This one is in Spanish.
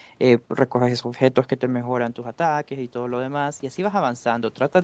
Eh, recoges objetos que te mejoran tus ataques y todo lo demás. Y así vas avanzando. Trata